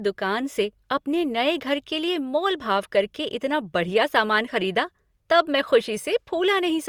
दुकान से अपने नए घर के लिए मोल भाव करके इतना बढ़िया सामान खरीदा तब मैं खुशी से फूला नहीं